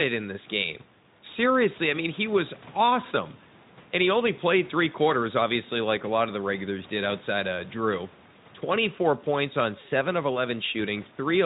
in this game. Seriously, I mean, he was awesome. And he only played three quarters, obviously, like a lot of the regulars did outside of Jrue. 24 points on 7 of 11 shooting, 3